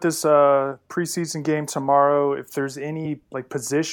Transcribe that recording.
this uh, preseason game tomorrow, if there's any like position